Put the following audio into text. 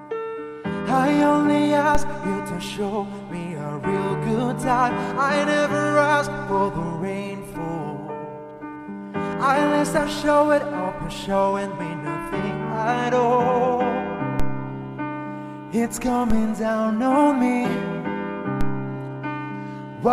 I only asked you to show me a real good time. I never asked for the rainfall. Unless I show it up, and showing me nothing at all. It's coming down on me.